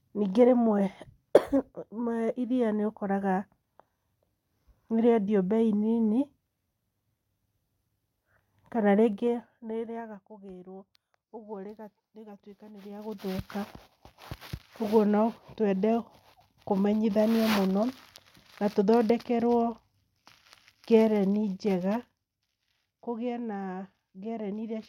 Ningĩ rĩmwe iria nĩ ũkoraga nĩ rĩendio mbei nini kana rĩngĩ nĩ rĩaga kũgĩrwo rĩgatuĩka nĩ rĩagũthũka. Ũguo no twende kũmenyithanio mũno na tũthondekerwo ngereni njega, kũgĩe na ngereni irĩa